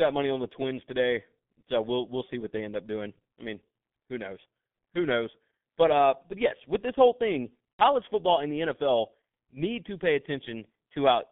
got money on the Twins today, so we'll we'll see what they end up doing. I mean, who knows? Who knows? But uh but yes, with this whole thing, college football and the NFL need to pay attention to how